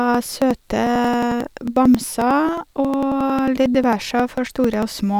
søte bamser og litt diverse for store og små.